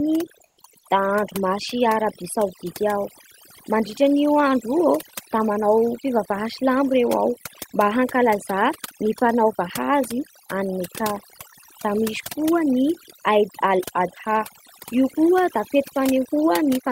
zany da andro masy a Arabia Saodita ao. Mandritra io andro iô da manao fivavaha silamo ireo ao mba hankalazà ny fanaova azy agny Mekar. Da misy koa ny Eid-al-adha. Io koa da fety fanehoa ny